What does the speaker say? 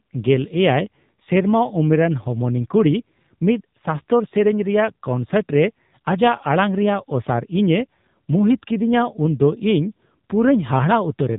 ᱑᱗ ᱥᱮᱨᱢᱟ ᱩᱢᱮᱨᱟᱱ ᱦᱚᱢᱚᱱᱤᱧ ᱠᱩᱲᱤ ᱢᱤᱫ ᱥᱟᱥᱛᱚᱨ ᱥᱮᱨᱮᱧ ᱨᱮᱭᱟᱜ ᱠᱚᱱᱥᱟᱨᱴ ᱨᱮ ᱟᱡᱟᱜ ᱟᱲᱟᱝ ᱨᱮᱭᱟᱜ ᱚᱥᱟᱨ ᱤᱧᱮ ᱢᱚᱦᱤᱛ ᱠᱤᱫᱤᱧᱟ ᱩᱱᱫᱚ ᱤᱧ ᱯᱩᱨᱟᱹᱧ ᱦᱟᱦᱟᱲᱟᱜ ᱩᱛᱟᱹᱨᱮᱱᱟ